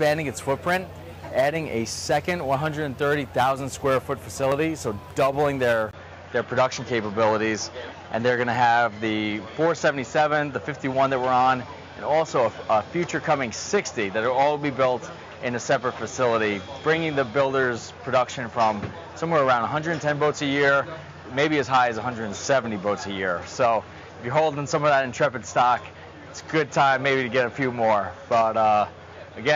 expanding its footprint, adding a second 130,000 square foot facility, so doubling their their production capabilities. And they're going to have the 477, the 51 that we're on, and also a, a future coming 60 that will all be built in a separate facility, bringing the builder's production from somewhere around 110 boats a year, maybe as high as 170 boats a year. So if you're holding some of that Intrepid stock, it's a good time maybe to get a few more. But uh,